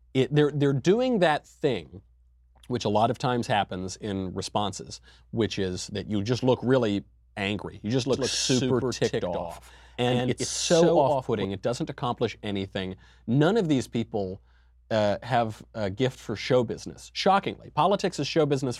It, they're, they're doing that thing, which a lot of times happens in responses, which is that you just look really angry. You just look super ticked off. And it's so off putting, it doesn't accomplish anything. None of these people uh, have a gift for show business. Shockingly, politics is show business